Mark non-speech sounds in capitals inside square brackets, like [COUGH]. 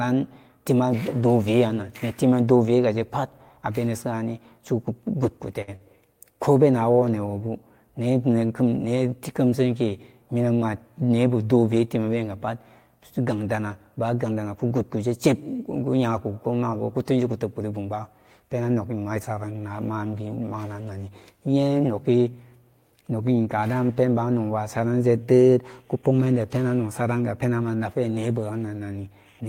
neratiman doveran netiman dovegepat abene seyanni suku gudkute kobena wo newobu nene kemsenke [HESITATION] ne tikemsenke minan manebu dóóve timan be gapat suku sugang dana kugudkade chip kuyaku koma kutunchoku bun báá penan nukin masarenan mabi manananmi iye noki nokin kanan ni penba iwasaranenje dééd kupogmenje penan nogwa sarananga penan manafé neburannani